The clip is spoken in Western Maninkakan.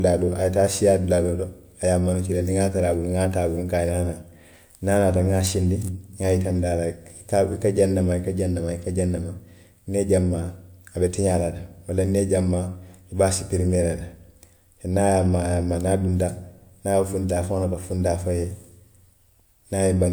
dulaa doo to, a ye taa siyaa dulaa doo to, a ye a manipilee niŋ n ŋa a tara a bulu n ko a ye naa naŋ, niŋ a naata n ŋa a siindi, n ŋa a yitandi a la i ka jaŋ ne maa i ka jaŋ ne maa i ka jaŋ ne maa niŋ i ye jaŋ maa, a be tiñaa la le walla niŋ i ye jaŋ maa, i be a sipirimee la le niŋ a ye a maa a ye a maa niŋ a dunta niŋ a be funti la a faŋo le be funti la a faŋ ye niŋ a ye i bandii